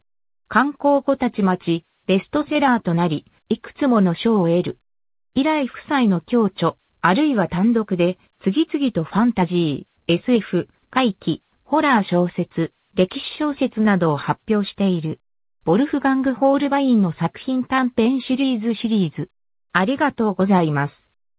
観光後たちまち、ベストセラーとなり、いくつもの賞を得る。以来夫妻の共著、あるいは単独で、次々とファンタジー、SF、怪奇、ホラー小説、歴史小説などを発表している。ボルフガング・ホールバインの作品短編シリーズシリーズ。ありがとうございます。